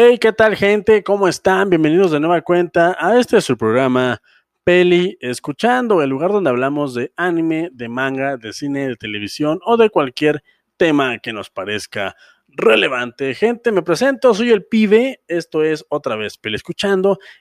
Hey, ¿qué tal gente? ¿Cómo están? Bienvenidos de nueva cuenta a este es su programa Peli Escuchando, el lugar donde hablamos de anime, de manga, de cine, de televisión o de cualquier tema que nos parezca relevante. Gente, me presento, soy el pibe, esto es otra vez Peli Escuchando